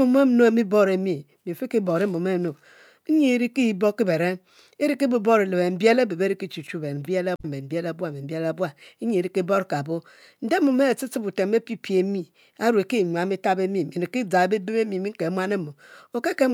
mom e'nu ami bore mi, mi mfiki boro mom e'nu, nyi e'riki bonki bere, lembie awu oriki nde mome ateb teb wutem apipie mi arue ki nyuam e'tab e'mi nzang e'be bemi nkel muan e'mom, okelkel